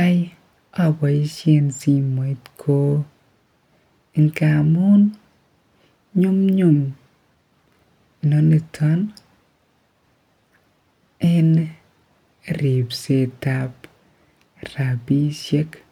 oboishen simoit ko ngamun nyumnyum inoniton en ribsetab rabishek,